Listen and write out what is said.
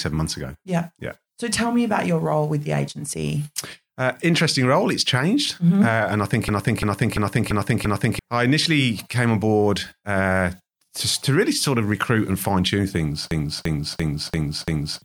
months ago. Yeah. Yeah. So tell me about your role with the agency. Uh, interesting role. It's changed, mm-hmm. uh, and I think I initially came on board uh, to, to, really sort of recruit and fine tune things.